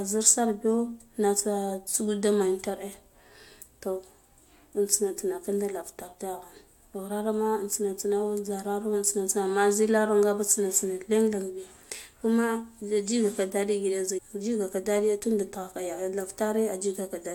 zir sa biyo natsa tsu diga men tare toh intine tsina kwa kinda tare daghan ghirarma intsino tsino zarama intsino tsino ammi zilara ngaka tsina lenlen bi kuma da jigaka dadi ji jigaka daɗiya tunda taghga yare tare ajgaka daɗi